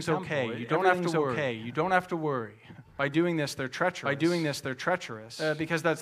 temple, everything's okay, you don't have to worry. By doing this, they're treacherous